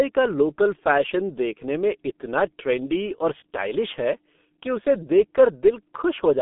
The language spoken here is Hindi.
का लोकल फैशन देखने में इतना ट्रेंडी और स्टाइलिश है कि उसे देख कर दिल खुश हो